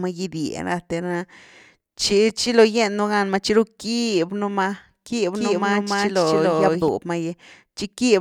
ma gidie rathe ra tchi tchilo gien nú gan ma tchiru quib nú má, quiby nú ma tchichiloo guiab duby ma gy tchi quiby